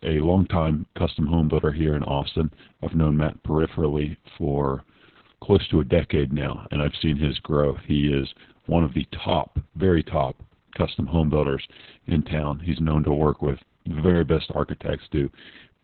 a longtime custom home builder here in Austin. I've known Matt peripherally for close to a decade now, and I've seen his growth. He is one of the top, very top custom home builders in town. He's known to work with the very best architects, do